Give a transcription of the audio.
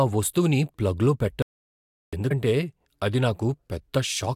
ఆ వస్తువుని ప్లగ్లో పెట్టను, ఎందుకంటే అది నాకు పెద్ద షాక్